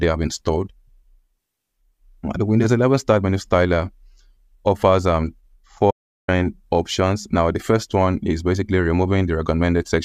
have installed. The Windows 11 Start Menu Styler offers um, four different options. Now, the first one is basically removing the recommended section